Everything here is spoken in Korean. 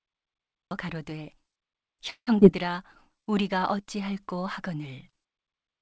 사도들에게 가로되 형제들아 우리가 어찌할꼬 하거늘